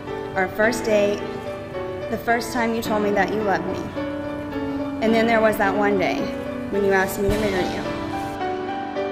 our first date, the first time you told me that you loved me. And then there was that one day when you asked me to marry you.